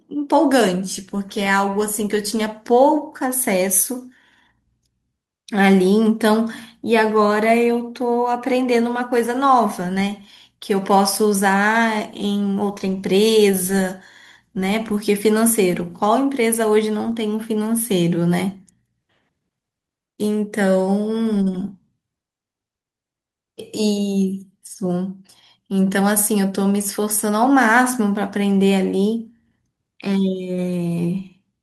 empolgante, porque é algo, assim, que eu tinha pouco acesso ali. Então, e agora eu tô aprendendo uma coisa nova, né? Que eu posso usar em outra empresa né? Porque financeiro, qual empresa hoje não tem um financeiro, né? Então, isso. Então, assim, eu tô me esforçando ao máximo para aprender ali é,